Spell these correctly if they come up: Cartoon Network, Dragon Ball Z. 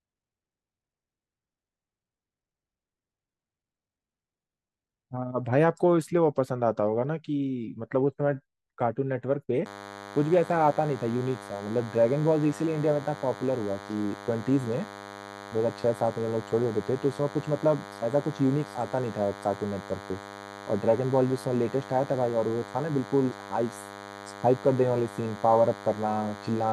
हाँ भाई आपको इसलिए वो पसंद आता होगा ना कि मतलब उस समय कार्टून नेटवर्क पे कुछ भी ऐसा आता नहीं था यूनिक सा मतलब ड्रैगन बॉल जी इसीलिए इंडिया में इतना पॉपुलर हुआ कि ट्वेंटीज में दो हजार छह सात में जब लोग छोड़ देते थे तो उसमें कुछ मतलब ऐसा कुछ यूनिक आता नहीं था कार्टून नेटवर्क पे और ड्रैगन बॉल जो उसमें लेटेस्ट आया था भाई और वो था ना बिल्कुल हाइप हाइप कर देने वाले सीन पावर अप करना चिल्लाना